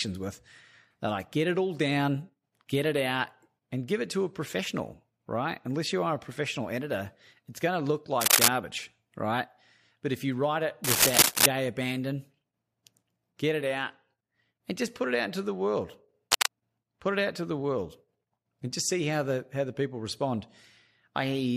with, they're like, get it all down, get it out, and give it to a professional, right? Unless you are a professional editor, it's going to look like garbage, right? But if you write it with that gay abandon, get it out and just put it out into the world. Put it out to the world and just see how the, how the people respond. I,